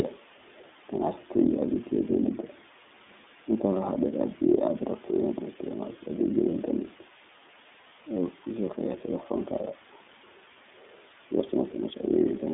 ganacsato iyo adeegyada dowladda. Intaa waxaa dheer, haddii aad rabto inaad isticmaasho adeegyada internet ee ku shaqeeya taleefoonkaaga